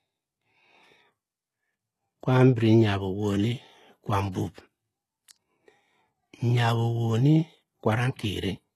kwa mbiri nyawa owoni kwa mbub, nyawa owoni kwa arrankeri.